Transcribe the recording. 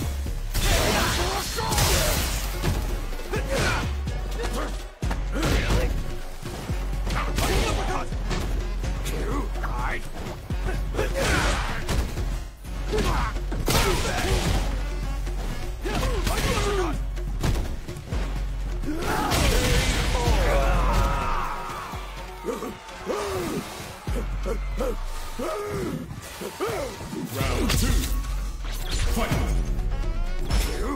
Round two. Fight!